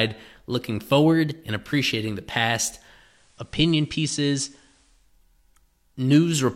looking forward and appreciating the past, opinion pieces, news